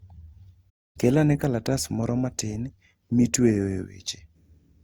Kel ane kalatas moro matin mitweyoe weche.